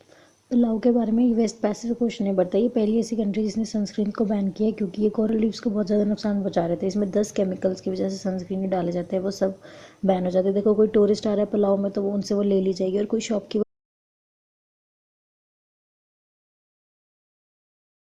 तो के बारे में वेस्ट पैसिफिक नहीं बढ़ता ये पहली ऐसी कंट्री जिसने सनस्क्रीन को बैन किया है क्योंकि ये कोरल लीव्स को बहुत ज़्यादा नुकसान पहुंचा रहे थे इसमें दस केमिकल्स की वजह से सनस्क्रीन ही डाले जाते हैं वो सब बैन हो जाते हैं देखो कोई टूरिस्ट आ रहा है पलाव में तो वो उनसे वो ले ली जाएगी और कोई शॉपकीपर